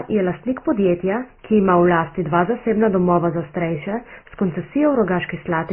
je lastnik podjetja, ki ima v lasti dva zasebna domova za starejše s koncesijo v Rogaški Slatini